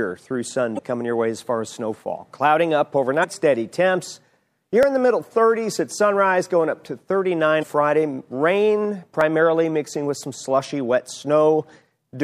through Sunday coming your way as far as snowfall. Clouding up overnight, steady temps. You're in the middle 30s at sunrise, going up to 39 Friday. Rain primarily mixing with some slushy, wet snow